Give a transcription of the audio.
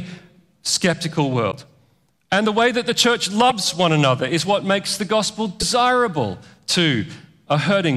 skeptical world. And the way that the church loves one another is what makes the gospel desirable to a hurting